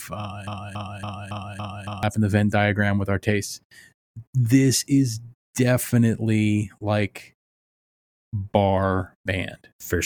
uh, in the Venn diagram with our tastes. This is definitely like bar band for